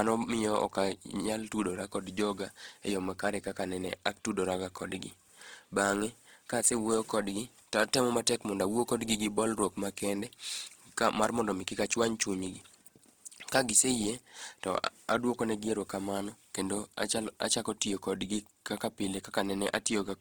mano miyo ok anyal tudora kod joga eyo makare kaka nene audora ga kodgi. Bang'e kase wuoyo kodgi to atemo matem mondo awuo kodgi gi bolruok makende ka mar modo mi kik achuany chungi. Ka giseyie to aduoko negi erokamano kendo achalo achako tiyo kodgi kaka pile kakanene atiyoga